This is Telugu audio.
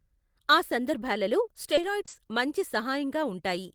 ఆ సందర్భాలలో స్టెరాయిడ్స్ మంచి సహాయంగా ఉంటాయి.